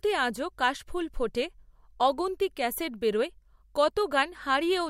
আজও কাশফুল ফোটে, অগুন্তি ক্যাসেট বেরোয়, কত গান হারিয়েও